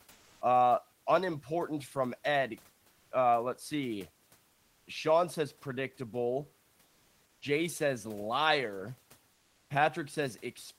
uh, unimportant from Ed. Uh, let's see. Sean says predictable. Jay says liar. Patrick says